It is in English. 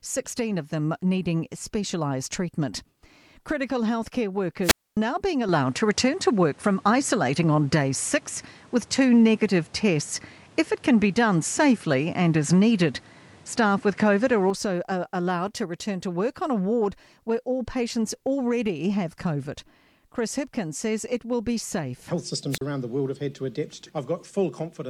16 of them needing specialised treatment. Critical healthcare workers now being allowed to return to work from isolating on day six with two negative tests if it can be done safely and as needed. Staff with COVID are also uh, allowed to return to work on a ward where all patients already have COVID. Chris Hipkins says it will be safe. Health systems around the world have had to adapt. I've got full confidence